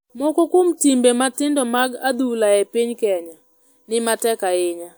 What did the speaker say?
Moko kuom timbe matindo mag adhula e piny kenya ni matek ahinya